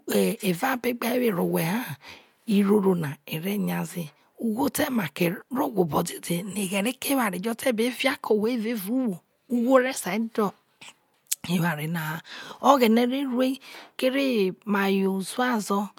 kere oware na wo uzazo